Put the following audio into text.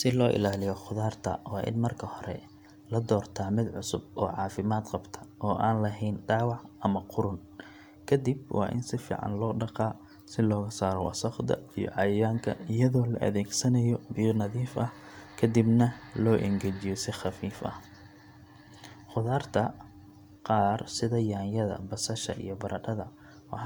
Si loo ilaaliyo khudaarta waa in marka hore la doortaa mid cusub oo caafimaad qabta oo aan lahayn dhaawac ama qudhun kadib waa in si fiican loo dhaqaa si looga saaro wasakhda iyo cayayaanka iyadoo la adeegsanayo biyo nadiif ah ka dibna loo engejiyo si khafiif ah. Khudaarta qaar sida yaanyada, basasha iyo baradhada waxaa